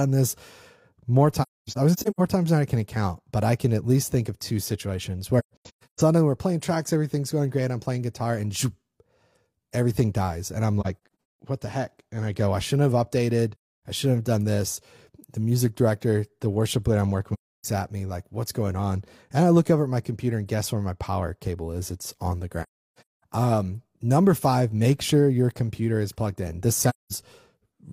done this more times. I was gonna say more times than I can account, but I can at least think of two situations where suddenly we're playing tracks, everything's going great. I'm playing guitar and zoop, everything dies, and I'm like, "What the heck?" And I go, "I shouldn't have updated. I shouldn't have done this." The music director, the worship leader I'm working looks at me like, "What's going on?" And I look over at my computer and guess where my power cable is? It's on the ground. Um, number five, make sure your computer is plugged in. This sounds